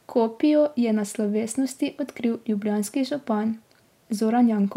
Kopijo je na slovesnosti odkril Ljubljanski župan Zoran